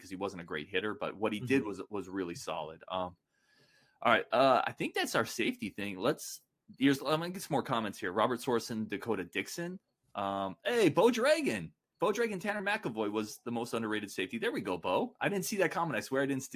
because he wasn't a great hitter, but what he mm-hmm. did was was really solid. Um, all right, uh, I think that's our safety thing. Let's here's I'm gonna get some more comments here. Robert Sorson, Dakota Dixon. Um, hey, Bo Dragon. Bo Dragon, Tanner McEvoy was the most underrated safety. There we go, Bo. I didn't see that comment. I swear I didn't steal